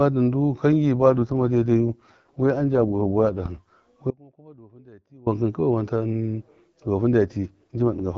bada ndu kangi badu tɨma daidaiyu wiya am nja bawaifu bawaya dahɨ wiya wankɨn kawai wan kilin kanlai wan ta ɨndɨ vafu nda fii ndima dɨnga